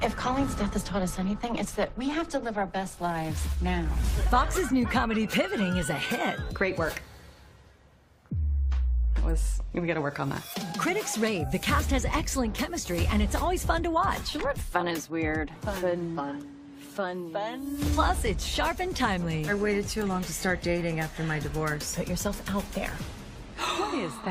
If Colleen's death has taught us anything, it's that we have to live our best lives now. Fox's new comedy, Pivoting, is a hit. Great work. Was, we gotta work on that. Critics rave. The cast has excellent chemistry, and it's always fun to watch. The word fun is weird. Fun. Fun. Fun. Fun. Plus, it's sharp and timely. I waited too long to start dating after my divorce. Put yourself out there. what is